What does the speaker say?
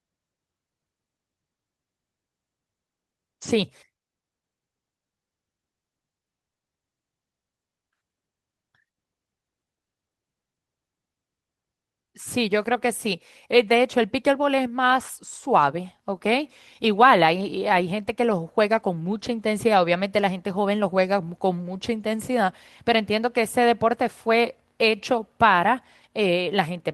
Sí, Sí, yo creo que sí. Eh, De hecho, el pickleball es más suave, ¿ok? Igual, hay, hay gente que lo juega con mucha intensidad. Obviamente la gente joven lo juega mu- con mucha intensidad, pero entiendo que ese deporte fue hecho para eh, la gente